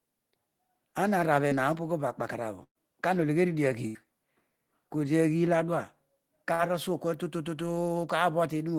ana rabh eharo opobho ughool akpara oblo kura oleghe ridio akigh kodi agii adual karosro kuatu tuaan kabho teduroobho